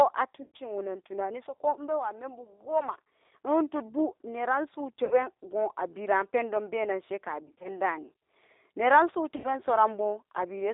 atuncinnan tunaniso ku ibewa membu goma intudbu neran su tob en go abira oendon benan shekabi pendami neran su tobensoranbo abereso